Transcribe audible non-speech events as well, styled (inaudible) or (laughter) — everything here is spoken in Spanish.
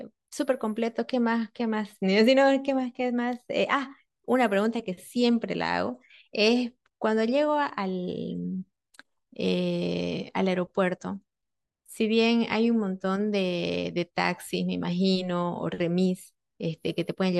eh, súper completo. ¿Qué más? ¿Qué más? (laughs) No, si no, ¿qué más? ¿Qué más? Eh, ah, una pregunta que siempre la hago es cuando llego a- al, eh, al aeropuerto, si bien hay un montón de, de taxis, me imagino, o remis, este, que te pueden